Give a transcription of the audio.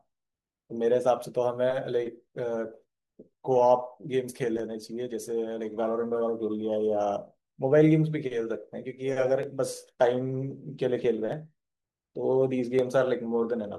तो मेरे हिसाब से तो हमें लाइक कोऑप गेम्स खेल लेने चाहिए जैसे लाइक वैलोरेंट वगैरह खेल लिया या मोबाइल गेम्स भी खेल सकते हैं क्योंकि अगर बस टाइम के लिए खेल रहे हैं तो these games are like more then